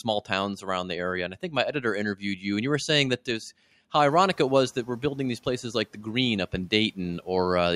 small towns around the area, and I think my editor interviewed you, and you were saying that there's how ironic it was that we're building these places like the Greene up in Dayton or uh,